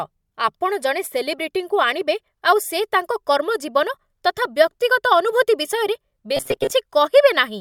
ଆପଣ ଜଣେ ସେଲିବ୍ରିଟିଙ୍କୁ ଆଣିବେ ଆଉ ସେ ତାଙ୍କ କର୍ମଜୀବନ ତଥା ବ୍ୟକ୍ତିଗତ ଅନୁଭୂତି ବିଷୟରେ ବେଶୀ କିଛି କହିବେନାହିଁ